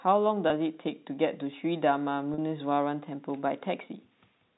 how long does it take to get to Sri Darma Muneeswaran Temple by taxi